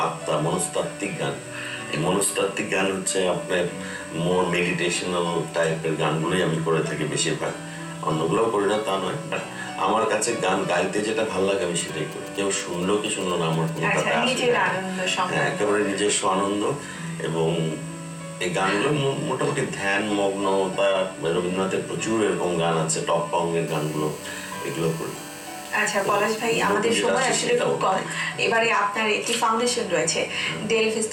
আত্মা মনস্তাত্ত্বিক গান এই মনস্তাত্ত্বিক গান হচ্ছে আপনার মোর মেডিটেশনাল টাইপের গানগুলোই আমি করে থাকি বেশিরভাগ অন্যগুলোও করি না তা নয় বাট আমার কাছে গান গাইতে যেটা ভালো লাগে আমি সেটাই করি কেউ শুনলো কি শুনলো না আমার কোনো আচ্ছা, হ্যাঁ একেবারে নিজস্ব আনন্দ এবং এই গানগুলো মোটামুটি ধ্যান মগ্ন বা রবীন্দ্রনাথের প্রচুর এরকম গান আছে টপ পঙ্গের গানগুলো এগুলো করি আচ্ছা পলাশ ভাই আমাদের সময় আসলে খুব কম এবারে আপনার একটি ফাউন্ডেশন রয়েছে